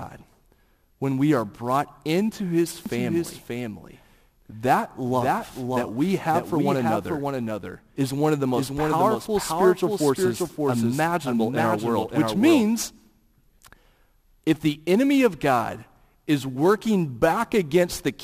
God, when we are brought into his family, that love that we have for one another is one of the most powerful spiritual forces imaginable in our world, which means if the enemy of God is working back against the